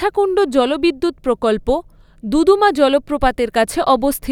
মাছাকুন্ড জলবিদ্যুৎ প্রকল্প দুদুমা জলপ্রপাতের কাছে অবস্থিত।